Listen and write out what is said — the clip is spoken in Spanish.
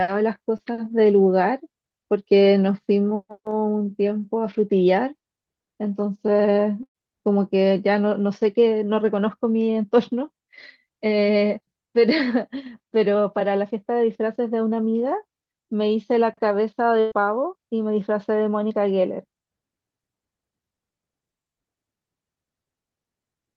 las cosas de lugar porque nos fuimos un tiempo a Frutillar Entonces, como que ya no, no sé qué, no reconozco mi entorno, eh, pero, pero para la fiesta de disfraces de una amiga me hice la cabeza de pavo y me disfracé de Mónica Geller.